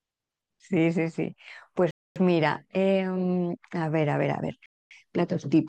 Sí, sí, sí. Pues mira, em, a ver, a ver, a ver, platos